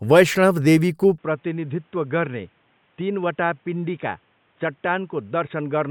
वैष्णव देवीको प्रतिनिधित्व गर्ने तिनवटा पिण्डिका, चट्टानको दर्शन